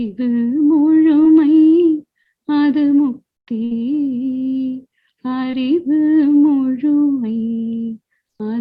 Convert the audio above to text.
அறிவு முழுமை அது முக்தி அறிவு முழுமை